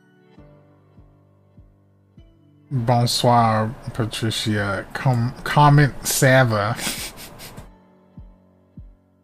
Bonsoir, Patricia. Euh, comment ça va